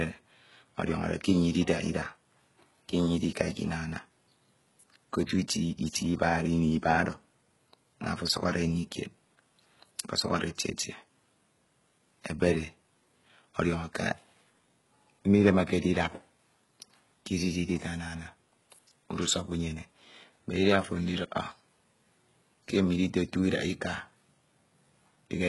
odioñọde ke enye idika ikinana, k'otu itie iba, ini iba oro, idika ikọsukhọ re inana ana ofo ọsukhọde etetie ebed e ọdiọñọke ke midemekede idap ke ididi idinana udusọp unyene e ebedidi ato ndidọho e ke emo nditoku idaha ika ika